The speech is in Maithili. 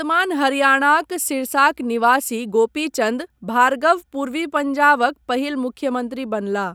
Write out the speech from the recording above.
वर्तमान हरियाणाक सिरसाक निवासी गोपी चन्द भार्गव पूर्वी पंजाबक पहिल मुख्यमन्त्री बनलाह।